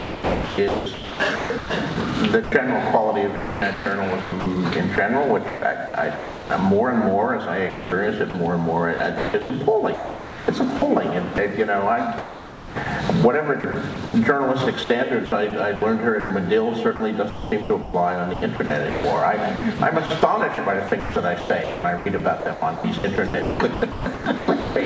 is, is the general quality of internet journalism in general, which I, I, more and more, as I experience it more and more, I think it's appalling. It's appalling, and, and you know, I whatever journalistic standards I, I, learned here at Medill certainly doesn't seem to apply on the internet anymore. I, am astonished by the things that I say when I read about them on these internet click, clickbait